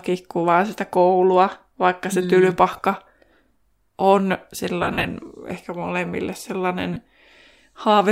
kuin vain sitä koulua, vaikka se mm. tylypahka on sellainen ehkä molemmille sellainen